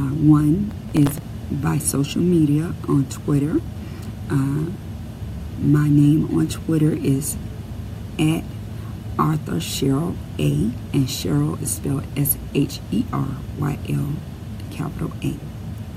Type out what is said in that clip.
one is by social media on Twitter. Uh, my name on Twitter is at Author Sheryl A, and Sheryl is spelled S H E R Y L, capital A.